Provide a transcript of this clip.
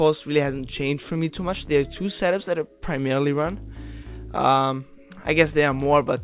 posts really hasn't changed for me too much. There are two setups that are primarily run. Um, I guess there are more, but